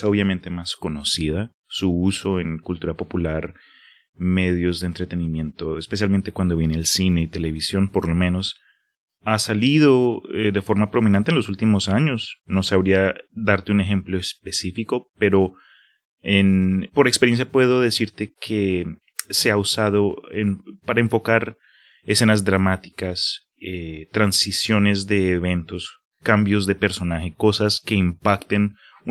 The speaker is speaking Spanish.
obviamente más conocida, su uso en cultura popular, medios de entretenimiento, especialmente cuando viene el cine y televisión, por lo menos, ha salido eh, de forma prominente en los últimos años. No sabría darte un ejemplo específico, pero en, por experiencia puedo decirte que se ha usado para enfocar escenas dramáticas, eh, transiciones de eventos cambios de personaje, cosas que impacten